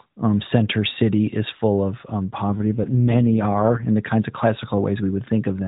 um center city is full of um, poverty, but many are in the kinds of classical ways we would think of them.